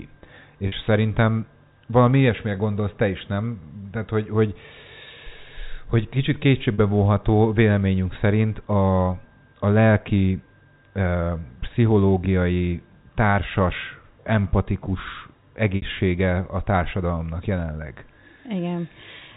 És szerintem valami ilyesmire gondolsz te is, nem? Tehát, hogy, hogy, hogy kicsit kétségbe vóható véleményünk szerint a, a lelki, eh, pszichológiai, társas, empatikus egészsége a társadalomnak jelenleg. Igen.